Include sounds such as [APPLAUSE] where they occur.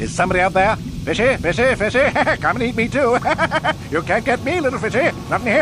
Is somebody out there? Fishy, fishy, fishy, [LAUGHS] come and eat me too. [LAUGHS] you can't get me, little fishy. Nothing